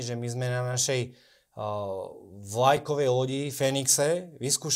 že my sme na našej vlajkovej lodi Fenixe